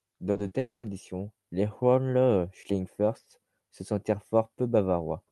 Dans de telles conditions, les Hohenlohe-Schillingsfürst se sentirent fort peu Bavarois.